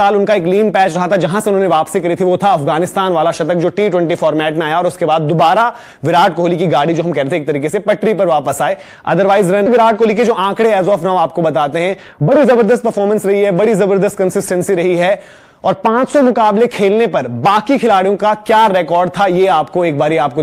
साल उनका एक लीन पैच रहा था जहां से उन्होंने वापसी करी थी वो था अफगानिस्तान वाला शतक जो टी ट्वेंटी फॉर्मेट में आया और उसके बाद दोबारा विराट कोहली की गाड़ी जो हम कहते हैं एक तरीके से पटरी पर वापस आए अदरवाइज रन विराट कोहली के जो आंकड़े एज ऑफ नाउ आपको बताते हैं बड़ी जबरदस्त परफॉर्मेंस रही है बड़ी जबरदस्त कंसिस्टेंसी रही है और 500 मुकाबले खेलने पर बाकी खिलाड़ियों का क्या रिकॉर्ड था ये आपको एक बार आपको